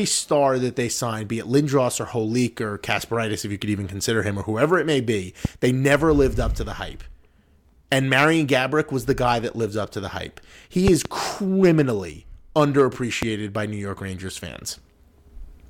star that they signed, be it Lindros or Holik or Kasparaitis, if you could even consider him, or whoever it may be, they never lived up to the hype. And Marian Gaborik was the guy that lived up to the hype. He is criminally underappreciated by New York Rangers fans.